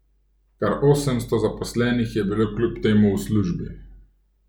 Kar osemsto zaposlenih je bilo kljub temu v službi.